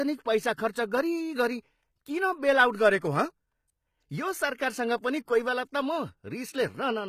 पैसा खर्च गरिगरि किन बेल आउट गरेको, हँ? यो सरकारसँग पनि कोहीबेला त म रिसले रनन